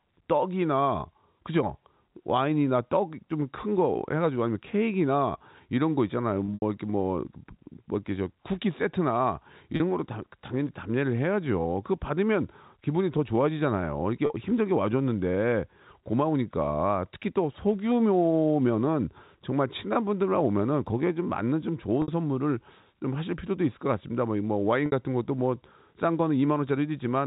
떡이나 그죠? 와인이나 떡 좀 큰 거 해가지고 아니면 케이크나 이런 거 있잖아요. 뭐 이렇게 뭐, 뭐 이렇게 저 쿠키 세트나 이런 거로 다, 당연히 담례를 해야죠. 그거 받으면 기분이 더 좋아지잖아요. 이렇게 힘들게 와줬는데 고마우니까 특히 또 소규모면은 정말 친한 분들만 오면은 거기에 좀 맞는 좀 좋은 선물을 좀 하실 필요도 있을 것 같습니다. 뭐, 뭐 와인 같은 것도 뭐싼 거는 2만 원짜리지만